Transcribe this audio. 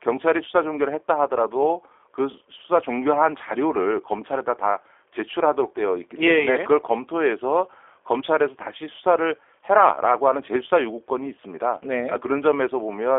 경찰이 수사 종결을 했다 하더라도 그 수사 종결한 자료를 검찰에다 다 제출하도록 되어 있기 예, 때문에 예, 예. 그걸 검토해서 검찰에서 다시 수사를 해라라고 하는 재수사 요구권이 있습니다. 네. 아, 그런 점에서 보면